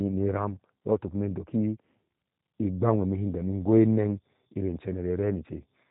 ram yɔɔ tuk i ime ndoki igbam emɛ si deni goi enang ire cene rere nice